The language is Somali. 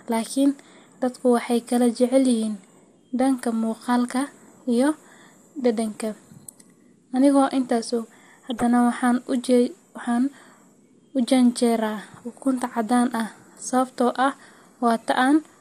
laakiin dadku waxay kala jecel yihiin dhanka muuqaalka iyo dhadhanka. Aniga oo taas og, haddana waxaan u janjeeraa ukunta cadaan ah sababtoo ah waa tan aan